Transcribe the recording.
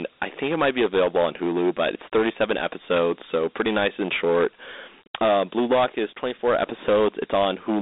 I think it might be available on Hulu, but it's 37 episodes, so pretty nice and short. Uh, Blue Lock is 24 episodes. It's on